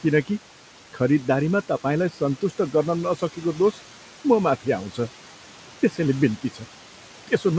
किनकि खरिदारीमा तपाईँलाई सन्तुष्ट गर्न नसकेको दोष ममाथि आउँछ। त्यसैले बिन्ती छ, त्यसो